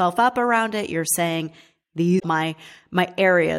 up around it. You're saying, these my, my areas